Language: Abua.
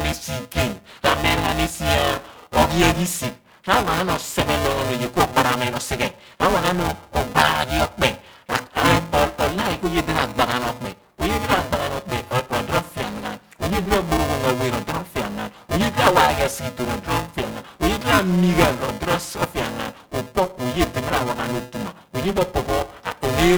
ghan esi igey, ra meera ghan esi oghi oghi risiyh ra/wa ghan oseph elo onon oye ku obaram elo odi obaram osighe ra/wa ghan ogba ghi gogh okpe olike oye di ragba ghi yogh ghan okpe, oye di ra gbe ghan okpe r ' odi ro/ fian ghan oye di ra wa ghan sighiton ro odi ro/ fian ghan. oye di ra mi ghan r' odi ro/fian ghan. opo ku oye di mi ra wa ghan otuman, oye pho pi pho omeeraan